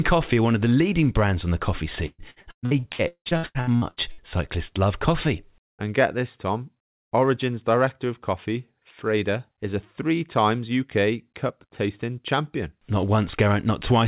Coffee are one of the leading brands on the coffee scene, and they get just how much cyclists love coffee. And get this, Tom Origin's director of coffee, Freda is a three times UK Cup tasting champion. Not once, Geraint, not twice,